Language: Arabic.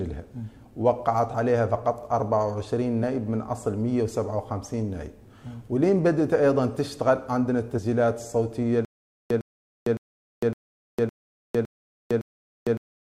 لها وقعت عليها فقط 24 نائب من أصل 157 نائب ولين بدأت أيضا تشتغل عندنا التسجيلات الصوتية